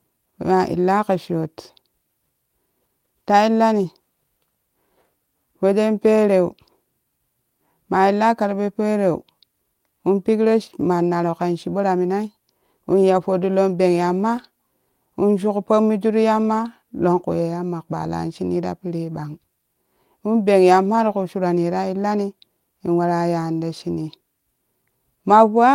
maa illa ka shoot ta illani wejen pereu maa illa karpe pereu in pekro mannaro ƙan chibora minai in ya todilon ɓeng yamma in shuk fommiju ti yamma lonku ye lamma ƙealan shuuninui ta piiri ɓang in ɓeng yamma riku shuran ye ra illani in wara yani ra shuni ma fuwa